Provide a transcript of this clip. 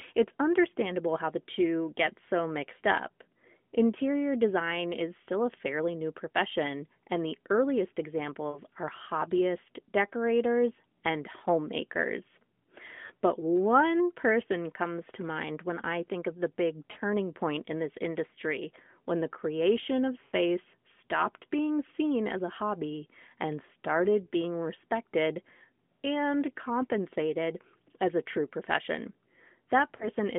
It's understandable how the two get so mixed up. Interior design is still a fairly new profession, and the earliest examples are hobbyist decorators and homemakers. But one person comes to mind when I think of the big turning point in this industry when the creation of space stopped being seen as a hobby and started being respected and compensated as a true profession. That person is